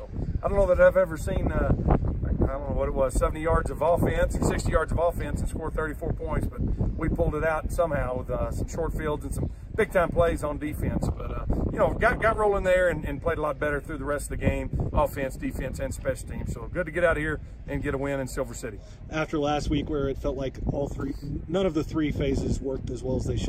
I don't know that I've ever seen, uh, I don't know what it was, 70 yards of offense or 60 yards of offense and score 34 points, but we pulled it out somehow with uh, some short fields and some big-time plays on defense. But uh, you know, got, got rolling there and, and, played a lot better through the rest of the game, offense, defense, and special teams. So good to get out of here and get a win in Silver City. After last week where it felt like all three, none of the three phases worked as well as they should,